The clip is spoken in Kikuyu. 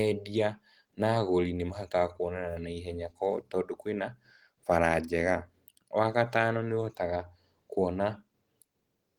endia na agũri nĩmahotaga kuonana na ihenya, tondũ kwĩna bara njega. Wa gatano, nĩũhotaga kuona